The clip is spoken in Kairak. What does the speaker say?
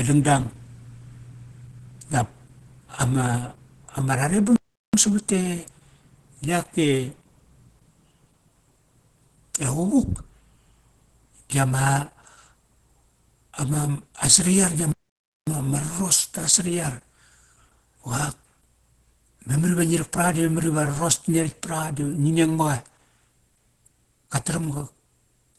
dangdang. Dap ama, ama rarebam savat e, yak e, e quvuk di ama, ama a sariyar di ama, ma raros ta sariya va qa, memar iva ngi rak praqa di memar iva raros na ngia ratk praqa da ngi, neng maqa. Ka taram ga